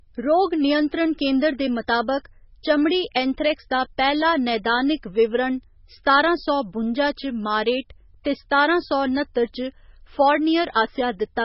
रोग नियंत्रण केंदर दे मताबक चमड़ी एंथ्रेक्स दा पैह्‌‌ला नैदानिक ​​विवरण सतारां सौ बुंजा च मारेट ते सतारां सौ न्ह्‌त्तर च फोरनियर आसेआ दित्ता